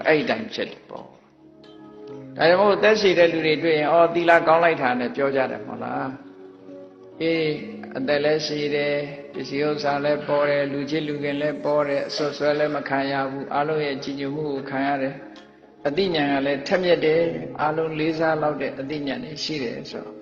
ာ့အဲ့ဒီတိုင်းဖြစ်တယ်ပေါ့ဒါကြောင့်မို့သက်ရှိတဲ့လူတွေတွေ့ရင်အော်သီလကောင်းလိုက်တာနဲ့ပြောကြတယ်မဟုတ်လားအေးအသက်လည်းရှိတယ်ပစ္စည်းဥစ္စာလည်းပေါ်တယ်လူချင်းလူငယ်လည်းပေါ်တယ်အဆွဆွဲလည်းမခံရဘူးအလုံးရဲ့ကြည်ညိုမှုကိုခံရတယ်အသိဉာဏ်ကလည်းထက်မြက်တယ်အလုံးလေးစားလောက်တဲ့အသိဉာဏ်တွေရှိတယ်ဆိုတော့